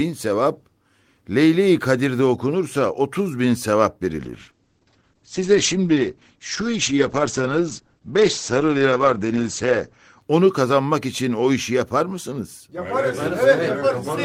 bin sevap, Leyli-i Kadir'de okunursa otuz bin sevap verilir. Size şimdi şu işi yaparsanız beş sarı lira var denilse onu kazanmak için o işi yapar mısınız? Yaparız, evet, evet, evet yaparız. yaparız,